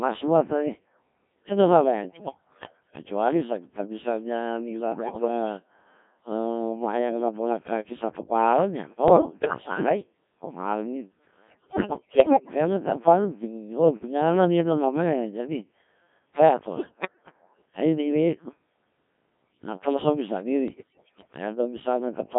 tamaas suat tere e hedola leangko acuali sakita misalnya neila neal maayang la bola kaki sape pearen yam toro tasa rei kemaren nitu mea kelang telek ka apa anu pining noon punya nan neodemae jadi tea tole jadi de wieku mateles suami sandiri ya dong bisa nengkep